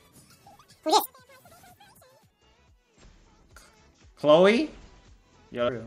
Who this? Chloe? Yo, look Drew.